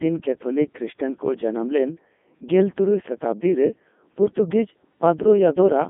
Catholic Christian ᱠᱚ ᱡᱟᱱᱟᱢᱞᱮᱱ ᱜᱮᱞ ᱛᱩᱨᱩᱭ ᱥᱚᱛᱟᱵᱫᱤᱨᱮ ᱯᱩᱨᱛᱩᱜᱤᱡ ᱯᱟᱫᱨᱳᱭᱟᱫᱳᱨ ᱟᱜ